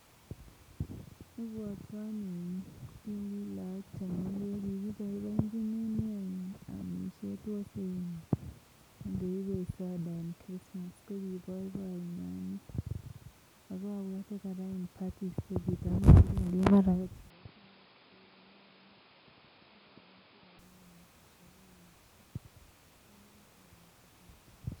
ibwotwon ko kii lagok chemengek keibe soda ko christmas ko ki boboiyet neo nea